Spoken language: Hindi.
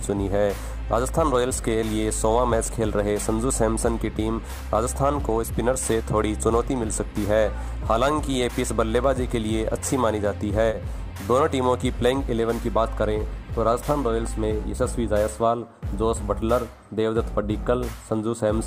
चुनी है राजस्थान रॉयल्स के लिए सोवा मैच खेल रहे संजू सैमसन की टीम राजस्थान को स्पिनर से थोड़ी चुनौती मिल सकती है हालांकि ये पिच बल्लेबाजी के लिए अच्छी मानी जाती है दोनों टीमों की प्लेइंग एलेवन की बात करें तो राजस्थान रॉयल्स में यशस्वी जायसवाल जोस बटलर देवदत्त पडिक्कल संजू सैमसन